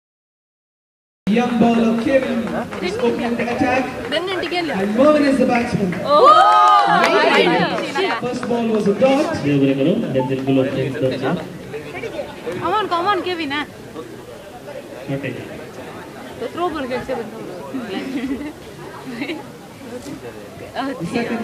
ಬೆನ್ನಿಂಟಿಗೆ ಅವನ್ ಕಮಾನ್ ಕೆವಿನ throw ball ಗೆಲ್ಸೇ ಬಂದ Second